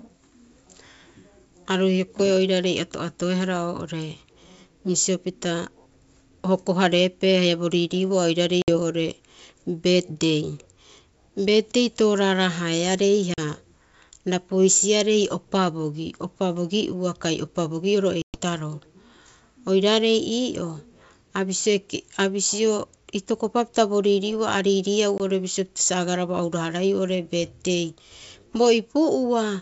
Aru hioko'i oiraarei ato'atoehara oo'ore, bisio pita hoko- haarepe haia bo riirii'ua oiraarei oo'ore birth day. Birth day tooraaraa haearei ha rapoisiarei opa bogi, opa bogi'ua kai opa bogi'oro eitaroo. Oiraare ii'oo a bisio ekei, a bisio itokopapita bo riirii'ua a riiriiau oo'ore bisio sa agaraba o hura- haraaiu oo'ore birth day. Bo ipu'ua,